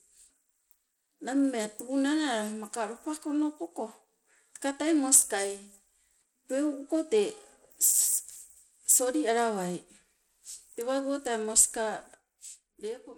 nammee tunanala maka lopakono poko tee ka tei moskai peu uko solialawai. Tewago tee moska ule lepo